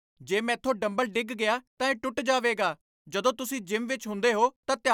ਜੇ ਮੈਂਥੋਂ ਡੰਬਲ ਡਿੱਗ ਗਿਆ ਤਾਂ ਇਹ ਟੁੱਟ ਜਾਵੇਗਾ, ਜਦੋਂ ਤੁਸੀਂ ਜਿਮ ਵਿੱਚ ਹੁੰਦੇ ਹੋ ਤਾਂ